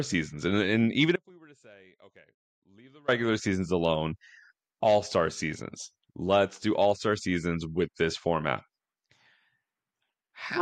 seasons, and, and even if regular seasons alone all star seasons. Let's do all star seasons with this format.